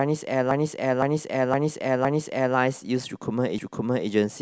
Chinese Airlines use recruitment agencies